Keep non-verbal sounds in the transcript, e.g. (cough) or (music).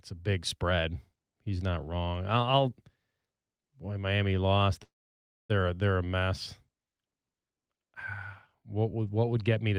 that's a big spread. He's not wrong. I'll, I'll boy, Miami lost. They're a, they're a mess. (sighs) What would what would get me to